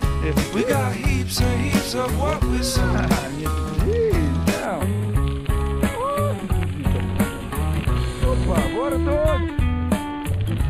We got heaps and heaps of what we saw. Ah, Opa, bora todos!